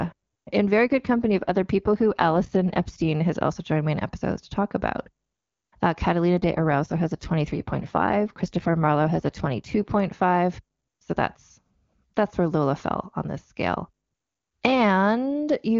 in very good company of other people who Allison Epstein has also joined me in episodes to talk about. Uh, Catalina de Erauso has a 23.5. Christopher Marlowe has a 22.5. So that's that's where Lola fell on this scale. And you